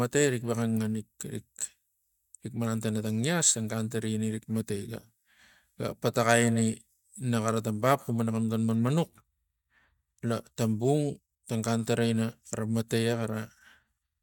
matai rik vexa ngan rik malon tana tang ias tang gan tari ina matai ga- ga- ga pataxaiani naxara tang bap xum pana xematan manmanux lo tang bung ta gan tara ina matai e xara